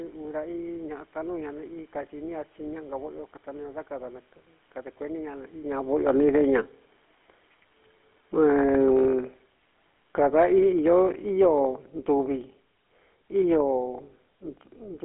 ura i ñata núu ña neꞌ i kaxiní a ti ñáꞌa nga vóꞌio kata nio dá kada kada kuení ñaíña vóꞌiō ni dé ña kāda o ío ntuvi í